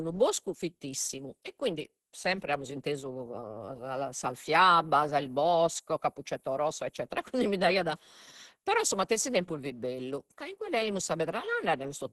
unu buscu fittissimu e quindi, sempre amus intesu sas fiabas il bosco cappucceto rosso eccettera, e quindi mi daiat, però in su matessi tempus fit bellu, ca incue leaimus sa pedralana totu